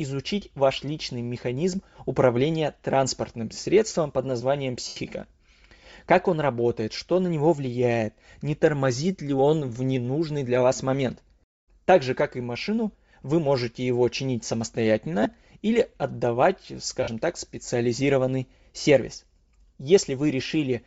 изучить ваш личный механизм управления транспортным средством под названием психика. Как он работает, что на него влияет, не тормозит ли он в ненужный для вас момент. Так же, как и машину, вы можете его чинить самостоятельно или отдавать, скажем так, специализированный сервис. Если вы решили